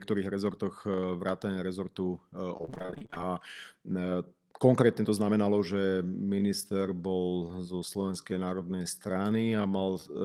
niektorých rezortoch vrátane rezortu obrany. A Konkrétne to znamenalo, že minister bol zo Slovenskej národnej strany a mal e,